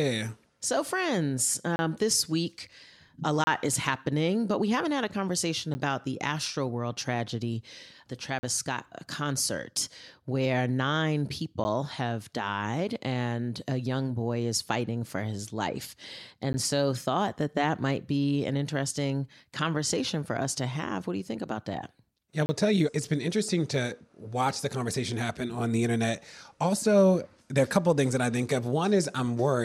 Twitter. So, friends, um, this week a lot is happening, but we haven't had a conversation about the Astroworld tragedy, the Travis Scott concert, where nine people have died and a young boy is fighting for his life. And so, thought that that might be an interesting conversation for us to have. What do you think about that? Yeah, I will tell you, it's been interesting to watch the conversation happen on the internet. Also, there are a couple of things that I think of. One is I'm worried